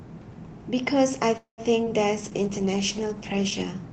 because I think there's international pressure